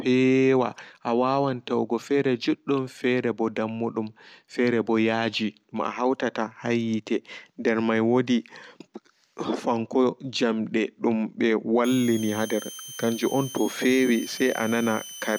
feewa awawan tawugo fere juddum fere ɓo dammudum fereɓo yaaji ma ahutata ha yiite nder may wodi fonko jamde dum ɓe wallini ha nder kanju on to feewi sai anan